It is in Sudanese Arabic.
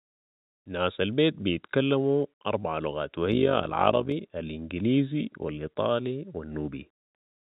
ناس البيت بيتكلموا اربعة لغات و هي العربي، الانجليزي، و الايطالي و النوبي.